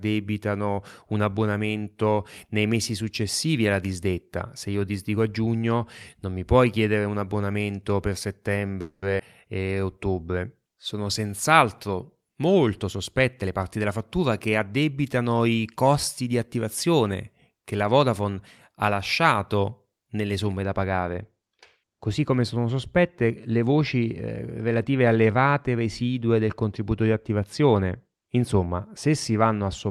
addebitano un abbonamento nei mesi successivi alla disdetta. Se io disdico a giugno non mi puoi chiedere un abbonamento per settembre e ottobre. Sono senz'altro molto sospette le parti della fattura che addebitano i costi di attivazione che la Vodafone ha lasciato nelle somme da pagare. Così come sono sospette le voci eh, relative a levate residue del contributo di attivazione. Insomma, se si vanno a sommare